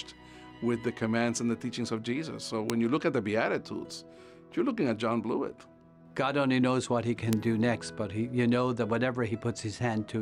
with the commands and the teachings of Jesus. So when you look at the Beatitudes, you're looking at John Bluett. God only knows what he can do next, but he, you know that whatever he puts his hand to